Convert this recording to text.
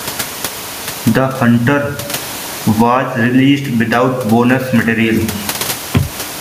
"The Hunter" was released without bonus material.